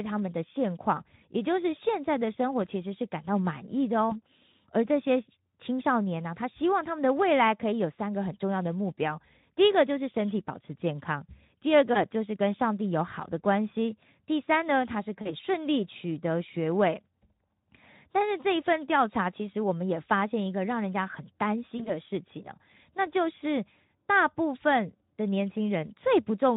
他们的现况，也就是现在的生活，其实是感到满意的哦。而这些。青少年呢，他希望他们的未来可以有三个很重要的目标：，第一个就是身体保持健康，第二个就是跟上帝有好的关系，第三呢，他是可顺利取得学位。但是这一份调查其实我们也发现一个让人家很担心的事情呢，那就是大部分的年轻人最不重